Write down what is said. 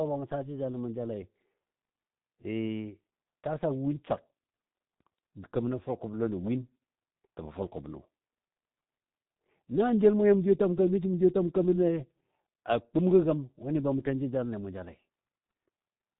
lɔ ba mʊ saa jəjalən mʊ jalei tasagɔ win swar ga kemanɔ fʊlkʊblən nɔ win jəbɔ fulkʊbə nʊ. Nan jel mʊ ya mʊ jwiyo twam kemən misɔ mʊ jwiyo twam kemənɛ a kumgɔ gəm wʊnɨ ba mʊ ten jəjalənɛ mʊ jalei.